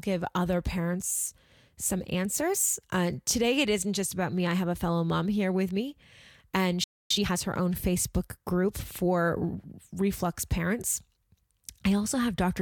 give other parents some answers. Uh, today, it isn't just about me. I have a fellow mom here with me, and she has her own Facebook group for reflux parents. I also have Dr.